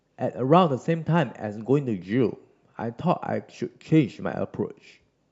at around the same time as going to jail I thought I should change my approach